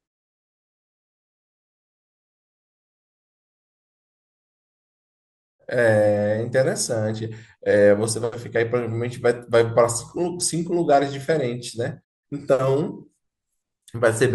É interessante. É, você vai ficar aí, provavelmente vai, vai para cinco, cinco lugares diferentes, né? Então, Vai ser